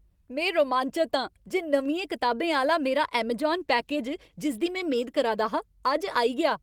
में रोमांचत आं जे नमियें कताबें आह्‌ला मेरा ऐमजान पैकेज, जिसदी में मेद करा दा हा, अज्ज आई गेआ।